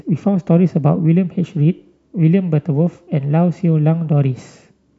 we found stories about William H Read William Butterworth and Lau Siew Lang Doris